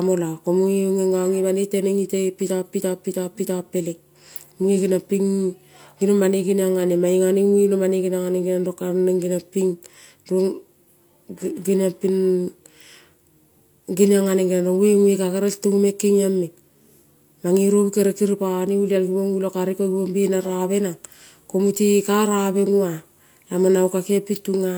lo ko munge ngen gong nge banoi teneng ite pitong pitong, pitong peleng mung geniong ping ginong banoi geniong nga neng munge, ginong banoi geniong nge neng rong ka neng geniong ping ning geniong, ping geniong nga neng rong o-inge kagerel tengo meng kengiong meng. Mange robu kere pone gol ulokari ko gibong bena robe nang, komute karobe lamong na ngo ka kengiong ping tunga